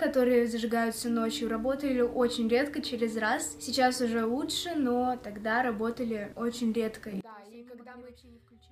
которые зажигаются ночью. Работали очень редко, через раз. Сейчас уже лучше, но тогда работали очень редко. И да, и когда мы вообще не включаться.